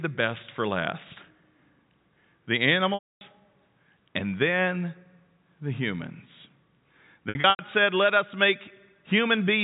the best for last the animals, and then the humans. Then God said, Let us make human